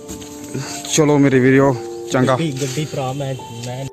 ਚਲੋ ਮੇਰੇ ਵੀਰੋ ਚੰਗਾ ਗੱਡੀ ਭਰਾ ਮੈਂ ਮੈਂ